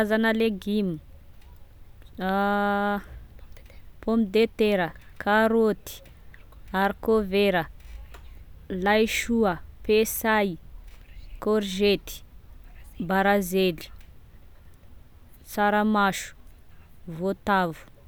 Karazana légumy: pomme de terra, karôty, arikôvera, laisoa, pesay, kôrzety, baranzely, saramaso, voatavo.